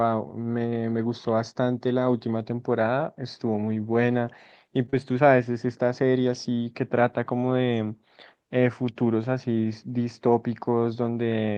wow, me, me gustó bastante la última temporada, estuvo muy buena. Y pues tú sabes, es esta serie así que trata como de eh, futuros así s- distópicos donde